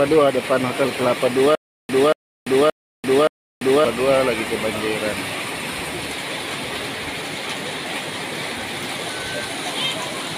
2 depan Hotel Kelapa 2 2 lagi kebanjiran